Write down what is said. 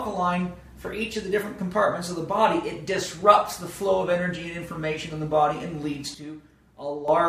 alkaline for each of the different compartments of the body, it disrupts the flow of energy and information in the body and leads to a large